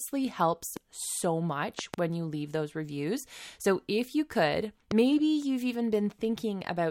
helps so much when you leave those reviews. So, if you could, Maybe you've even been thinking about